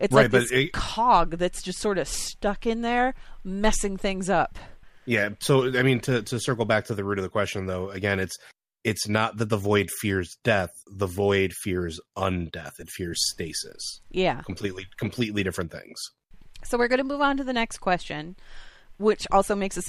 It's right, like this it, cog that's just sort of stuck in there, messing things up. Yeah. So I mean, to to circle back to the root of the question, though, again, it's it's not that the void fears death. The void fears undeath. It fears stasis. Yeah. Completely, completely different things. So we're going to move on to the next question, which also makes a